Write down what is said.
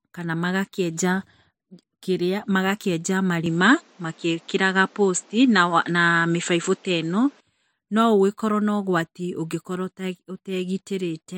kana magakĩenja kĩrĩa magakĩenja marima magĩkĩraga posti na mĩbaibũ ta ĩno. Nogũgĩkorwo na ũgwati ũngĩkorwo ũtegitĩrĩte